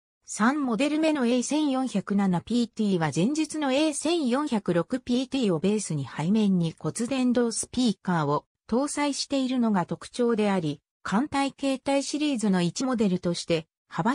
3モデル目の A1407PT は前日の A1406PT をベースに背面に骨伝導スピーカーを搭載しているのが特徴であり、艦隊形態シリーズの1モデルとして幅